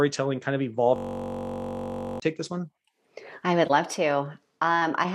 storytelling kind of evolving take this one? I would love to. Um, I